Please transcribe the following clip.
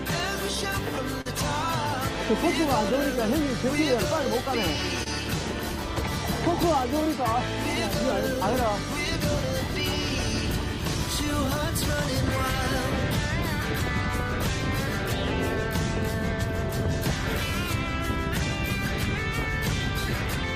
그 포크가 안 좋으니까 형님 경기를 빨리 못 가네 포크가 안 좋으니까 아, 아니라